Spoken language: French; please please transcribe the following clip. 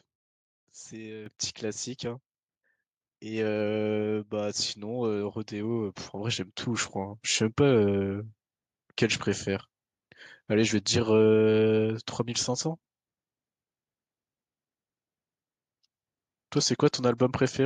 c'est euh, petit classique, hein. Et euh, bah sinon euh, Rodéo, euh, pff, en vrai j'aime tout je crois. hein. Je sais même pas euh, lequel je préfère. Allez, je vais te dire euh, 3500. Toi, c'est quoi ton album préféré